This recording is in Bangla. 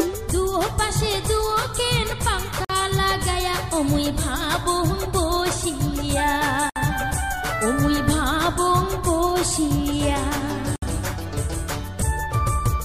দুও পাশে দুও কেন পাঙ্খা লাগায়া অমুই ভাবো বসিয়া অমুই ভাবো বসিয়া